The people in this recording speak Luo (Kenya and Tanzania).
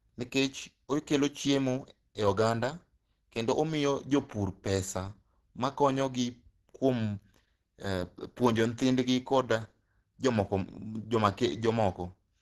nikech okelo chiemo e i oganda kendo omiyo jopur pesa ma konyo gi kuom puonjo nyithind gi kod jo moko jo moko